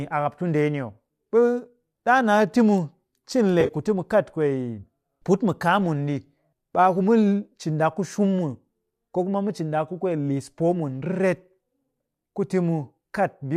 yi akap tu ndeeni oh. ɓe ɗaa naa timu cin lek ku timu kat kwee put mu kaa mun ɗi, ɓe a ku mu cin ɗak ku shum, ko kuma mu cin ɗak ku kwee liis poo mun riret. Ku timu kat mbiiku